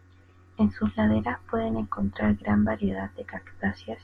En sus laderas pueden encontrar gran variedad de cactáceas